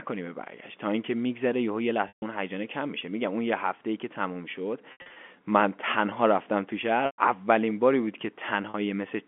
نکنی به برگشت تا اینکه میگذره یهو یه لحظه اون هیجانه کم میشه میگم اون یه هفته ای که تموم شد من تنها رفتم تو شهر اولین باری بود که تنهایی مثل